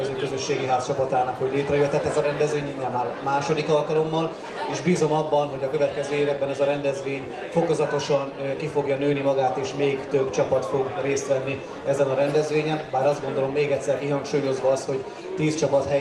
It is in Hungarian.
közösségi ház csapatának, hogy létrejöhetett ez a rendezvény, innen már második alkalommal, és bízom abban, hogy a következő években ez a rendezvény fokozatosan ki fogja nőni magát, és még több csapat fog részt venni ezen a rendezvényen. Bár azt gondolom még egyszer kihangsúlyozva az, hogy 10 csapat